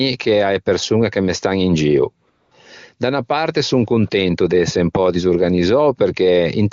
che a-e persoñe che me stan in gio. Da unna parte son contento de ëse un pö disorganizzou perché inte